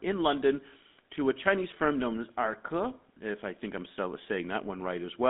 in London to a Chinese firm known as Erke, if I think I'm saying that one right as